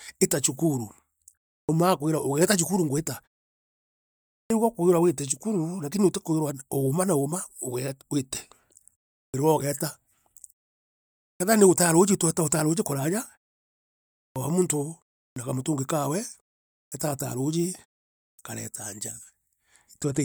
ita cukuru aumaa aakwiraa ugeete cukuru ngwita riu gakwira urivwa ugeeta kethera niutaa ruuji akareta njaa itwetaa